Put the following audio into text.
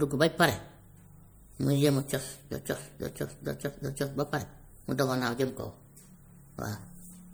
dukk bay pare nga jéem a cof, nga cof, nga cof, nga cof, nga cof ba pare nga doog a naan vimto waa